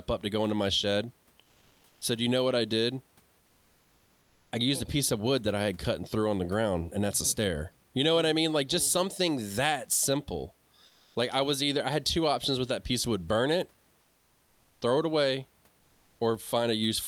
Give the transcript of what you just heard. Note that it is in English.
up to go into my shed. So do you know what I did? I used a piece of wood that I had cut and threw on the ground, and that's a stair. You know what I mean? Like just something that simple. Like I was either I had two options with that piece of wood: burn it, throw it away, or find a use